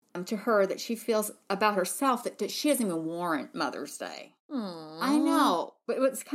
um, to her that she feels about herself that, that she doesn't even warrant Mother's Day. Aww. I know, but it kind